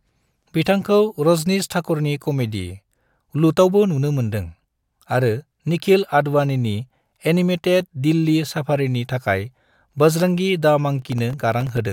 बिथांखौ रजनीश ठाकुरनि कमेडी, लुटआवबो नुनो मोनदों, आरो निखिल आडवाणीनि एनिमेटेड दिल्ली सफारीनि थाखाय बजरंगी दा मंकीनो गारां होदों।